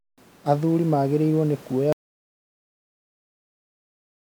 Athuri magĩrĩirũo nĩ kuoya